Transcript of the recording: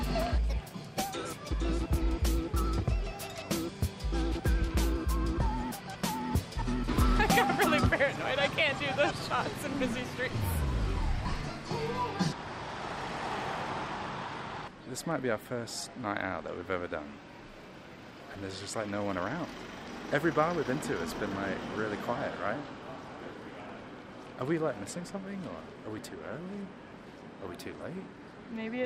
paranoid. I can't do those shots in busy streets. this might be our first night out that we've ever done. And there's just like no one around. Every bar we've been to has been like really quiet, right? Are we like missing something or are we too early? Are we too late? Maybe